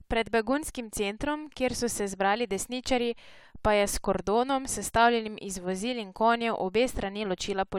Pred begunskim centrom, kjer so se zbrali desničarji, pa je s kordonom, sestavljenim iz vozil in konjev, obe strani ločila